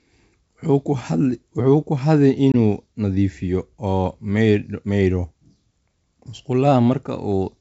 Wuxuu ku hadhi inuu nadiifiyo oo maydho musqulaha marka uu